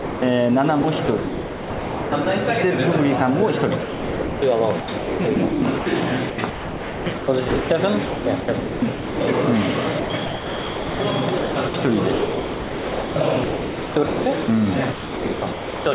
えー、7も1人してト井さんも1人っていう感じで w a s it, seven? Yeah, seven. Mm. 一人で。一人で、うん人